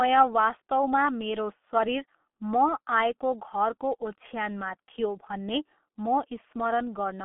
वास्तवमा मेरो शरीर म आएको घरको ओच्छ्यानमा थियो भन्ने म स्मरण गर्न